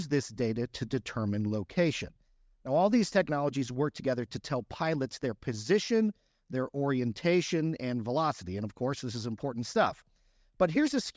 this data to determine location. Now, all these technologies work together to tell pilots their position, their orientation, and velocity. And of course, this is important stuff. But here's a